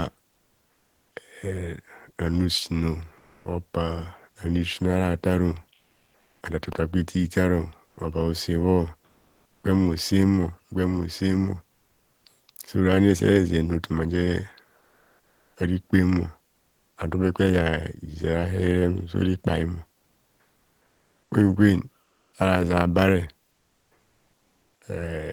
eeh ranu sino opa ranu sin arataro satoto gwe ito itaro avah osebho gwem osenro gwen osemo sorani ese re zen eme nu etoma jеmо bharikреmо a dogwe ke yar ijin a herehere mmor so ra ikpaimo gwen gwen arara ze abare eeh